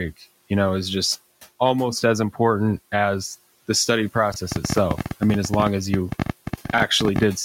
break, you know, is just almost as important as the study process itself. I mean, as long as you actually did